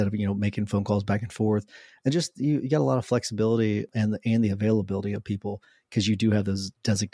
of, you know, making phone calls back and forth. And just you, you got a lot of flexibility and the, and the availability of people because you do have those designated